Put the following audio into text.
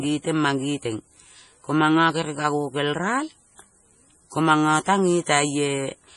mangeteng mangeteng ko mango kere ka ngokel ral, komongo tang nge tai